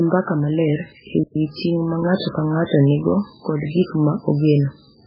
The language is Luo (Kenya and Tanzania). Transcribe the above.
mbaka maler e wi ting’ ma ng’ato ka ng’ato nigo kod gik ma ogeno.